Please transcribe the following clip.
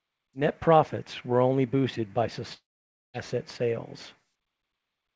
Net profits were only boosted by sustained asset sales.